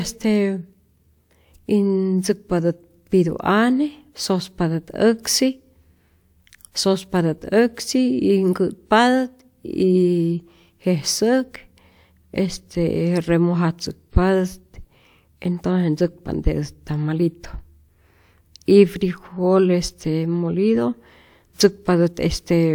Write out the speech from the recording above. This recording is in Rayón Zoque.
este y tzäkpatät pituane, sospatät äksi, sospatät äksi y nkä'tpatät y je syäk este remojatzäkpatät, entonce ntzäkpa'ntetät tamalito, y frijol este molido ntzäkpatät este